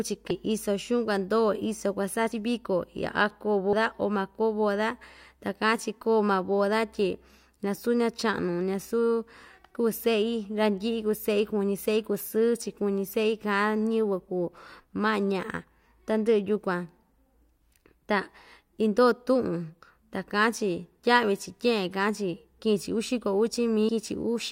iso xuꞌun kuando iso kuasaꞌa‑chi viko iya a koo boda o makoo boda ta kaꞌan‑chi koo maa boda tyi ñasu ñaꞌa chaꞌnu ñasuu kuu seꞌi randɨꞌɨ kuu seꞌi kuñi seꞌi kusɨ‑chi kuñi seꞌi kaꞌan ñiyɨvɨ kuu maꞌa ñaꞌa tandɨꞌɨ yukuan ta indoo tuꞌun ta kaꞌan‑chi tyaꞌvi‑chi tyeꞌen kaꞌan‑chi kiꞌin‑chi uxiko uchi mii kiꞌin‑chi